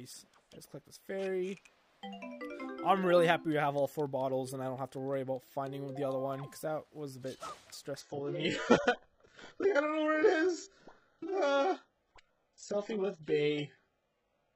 face. Let's collect this fairy. I'm really happy to have all four bottles and I don't have to worry about finding the other one because that was a bit stressful to me. like, I don't know where it is. Uh, selfie with Bay.